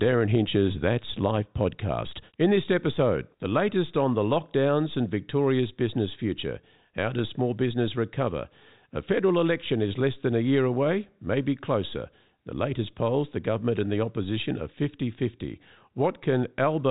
Derryn Hinch's That's Life podcast. In this episode, the latest on the lockdowns and Victoria's business future. How does small business recover? A federal election is less than a year away, maybe closer. The latest polls, the government and the opposition are 50 50. What can Albo